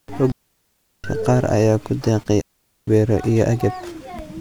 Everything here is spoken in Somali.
Hogaamiyayaasha qaar ayaa ku deeqay beero iyo agab.